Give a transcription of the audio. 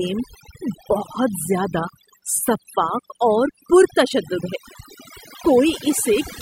Game بہت زیادہ سفّاک اور پُرتشدد ہے۔ کوئی اسے